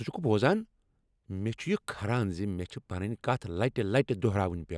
چھکہٕ بوزان؟ مےٚ چھ یہ کھران ز مےٚ چھےٚ پنٕنۍ کتھ لٹہ لٹہ دہراوٕنۍ